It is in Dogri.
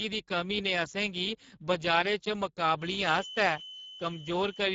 दी कमी ने असें गी बजारै च मकाबलियें आस्तै कमजोर करी